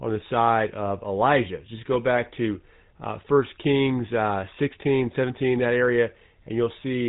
on the side of Elijah. Just go back to uh, 1 Kings uh, 16, 17, that area and you'll see